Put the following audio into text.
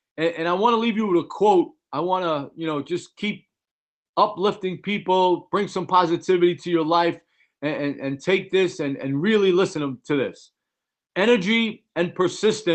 And, and I want to leave you with a quote. I want to, you know, just keep uplifting people, bring some positivity to your life, and, and, and take this and, and really listen to this. Energy and persistence